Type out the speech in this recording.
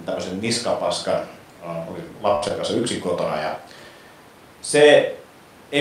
tämmöisen niskapaskan. Äh, olin lapsen kanssa yksin kotona ja se ei